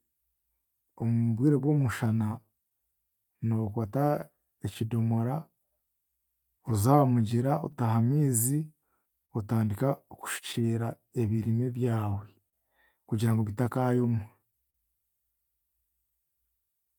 omu bwire bw'omushana, nookwata ekidomora oze aha mugyera, otaha amaizi, otandika kushukyera ebirime byawe kugira ngu bitakaayoma.